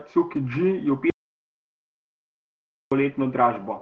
Cukidži je v ponovoletno dražbo.